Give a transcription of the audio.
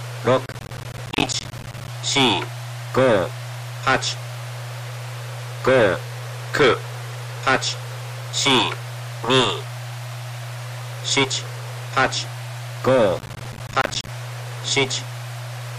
6、1、4、5、8、5、9、8、4、2、7、8、5、8、7、5、9、1、5、6、9、2、1、6、2、